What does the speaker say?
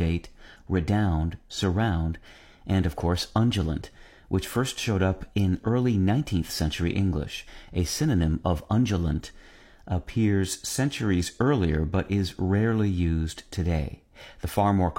redound, surround, and of course undulant which first showed up in early 19th century English. a synonym of undulant, appears centuries earlier but is rarely used today. The far more